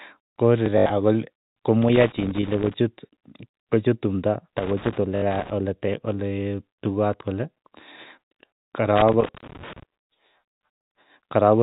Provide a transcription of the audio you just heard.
korireee ako akomweyo chilchilik kochut kochut tumto ata kochut oleka oletek oleetupot kole, korok korok